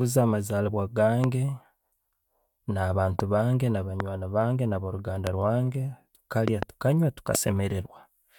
amazallibwa gange na'abantu bange, nabanywani bange, no'boruganda rwange, tukalya, tukanywa, tukasemererwa.